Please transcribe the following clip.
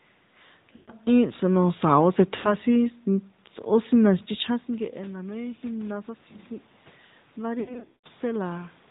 náhi, sino sa̱o tsꞌitja sin tsꞌó sin na, sinchechján sin nkehe namé jína sátsji sin, ndá rí ósé la,